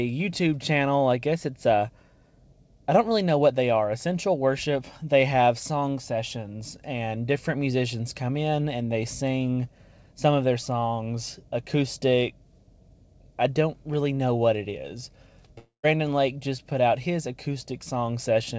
YouTube channel. I guess it's a. Uh, I don't really know what they are. Essential Worship. They have song sessions, and different musicians come in and they sing some of their songs acoustic. I don't really know what it is, Brandon Lake just put out his acoustic song sessions